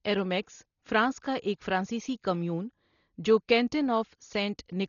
عیرومیکز France کا ایک فرانسیسی کمیون جو کینٹن آف سینٹ